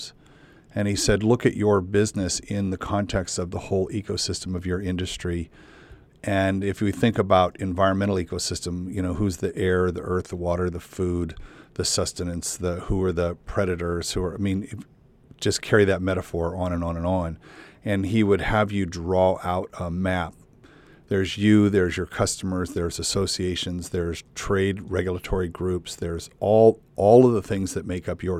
And he said, look at your business in the context of the whole ecosystem of your industry. And if we think about environmental ecosystem, you know, who's the air, the earth, the water, the food, the sustenance, the who are the predators, who are I mean, just carry that metaphor on and on and on. And he would have you draw out a map. There's you, there's your customers, there's associations, there's trade regulatory groups, there's all all of the things that make up your